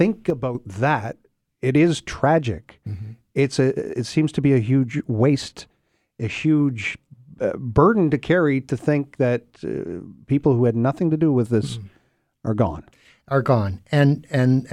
about that? It is tragic. Mm-hmm. It's a. It seems to be a huge waste, a huge uh, burden to carry to think that uh, people who had nothing to do with this mm-hmm. are gone. Are gone, and and